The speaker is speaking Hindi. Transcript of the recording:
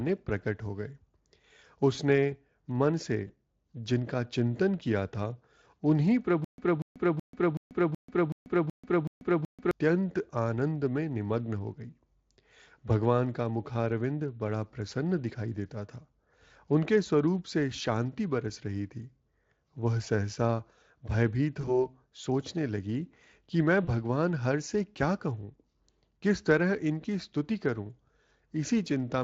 प्रकट हो गए उसने मन से जिनका चिंतन किया था उन्हीं प्रभु अत्यंत आनंद में निमग्न हो गई भगवान का मुखारविंद बड़ा प्रसन्न दिखाई देता था उनके स्वरूप से शांति बरस रही थी वह सहसा भयभीत सोचने लगी कि मैं भगवान हर से क्या कहूँ किस तरह इनकी स्तुति करूँ इसी चिंता